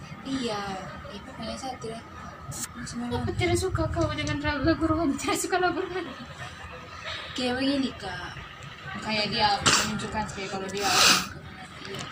iya ibu punya Semangat. Aku tidak suka kau dengan lagu rohani? Tidak suka lagu rohani? Kayak begini kak Kayak dia menunjukkan sih kalau dia orang Iya